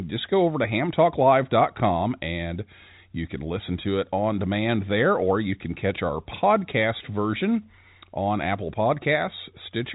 just go over to hamtalklive.com and you can listen to it on demand there, or you can catch our podcast version on Apple Podcasts, Stitcher,